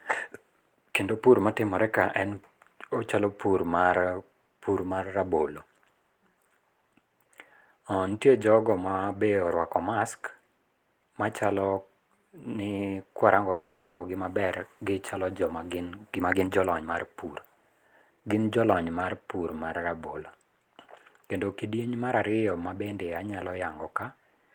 kendo pur matimore ka en ,ochalo pur mar, pur ma rabolo. Nitie jogo mabe orwako mask machalo ni kwarango gi maber gichalo joma gin, gima gin jolony mag pur. Gin jolony mar pur mar rabolo kendo kidieny mar ariyo mabende anya yango ka